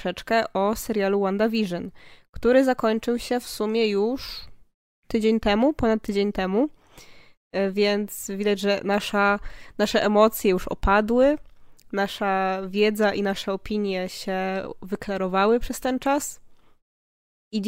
troszeczkę o serialu WandaVision, który zakończył się w sumie już tydzień temu, ponad tydzień temu. E, więc widać, że nasza, nasze emocje już opadły, nasza wiedza i nasze opinie się wyklarowały przez ten czas. I